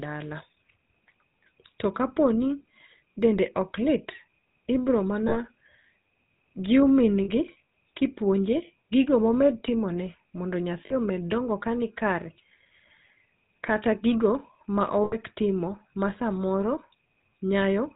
dala. To kapo ni dende ok lit ibro mana, jiw min gi kipuonje gigo momed timone mondo nyathi, omed dongo kani kare, kata gigo ma owek timo ma samoro nyayo